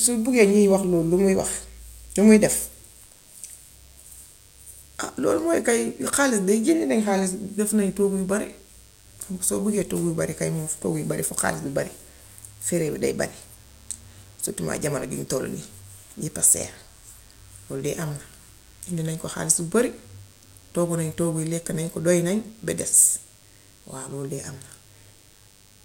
su buggee nit ñi wax loolu lu muy wax, lu muy def. loolu mooy kay xaalis de génne nañu xaalis def nañu toggu yu bari. Soo buggee togg yu bari kay moom su toggu yi bari, fokk xaalis bi bari. Frais yi day bari sirtumaa jamaano jiñ tollu nii, lépp a seer. Lool de am na. Indil nañ ko xaalis bu bari. Toggu nañu toggu yi lekk nañu ko doy nañ ba des waaw loolu dey am na.